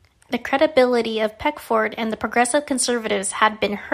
The credibility of Peckford and the Progressive Conservatives had been hurt